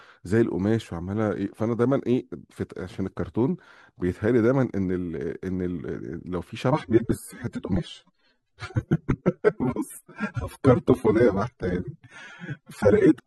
زي القماش وعمالة ايه فانا دايما ايه في عشان الكرتون بيتهيألي دايما ان ال ان ال لو في شبح بيلبس حتة قماش بص افكار طفولية بحتة يعني فلقيت